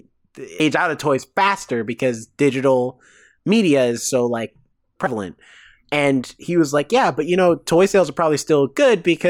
age out of toys faster because digital media is so like prevalent. And he was like, "Yeah, but you know, toy sales are probably still good because